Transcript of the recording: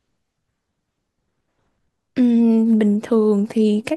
Ừm, bình thường thì các